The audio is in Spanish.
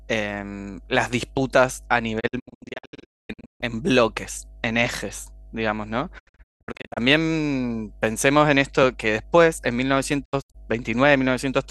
em, las disputas a nivel mundial en, en bloques, en ejes, digamos, ¿no? Porque también pensemos en esto que después, en mil mil novecientos veintinueve mil novecientos